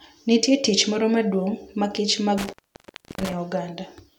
Nitie tich moro maduong' ma kichmag oganda.